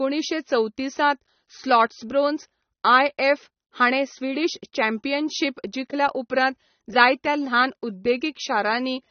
एकुणशे चवतिसांत Slottsbrons IF हाणें स्विडीश चॅम्पियनशीप जिखल्या उपरांत जायत्या ल्हान उद्देगीक शारांनी